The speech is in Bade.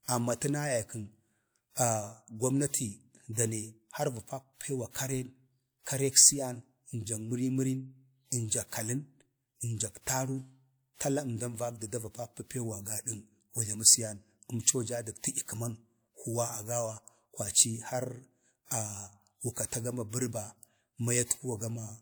amma tənayay kən gomnati dane har va pakpee əmdanəngwa karen, karek siyan, ənjan mirimirin ənja kalən ənjak tarun tala əmda vabdau əmda va pakpeewa gadan wajləmə siyan 3mco daa dək tədya kəman huwa agawa kwaci har wu kata gama barba, mayatkuwa gama